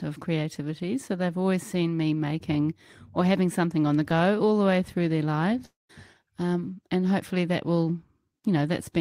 of creativity. So they've always seen me making or having something on the go all the way through their lives. Um, and hopefully that will, you know, that's